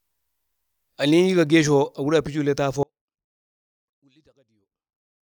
a ning yika ge sho a ura pi shulet ta fo